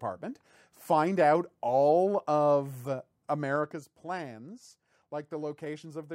Department, find out all of America's plans, like the locations of their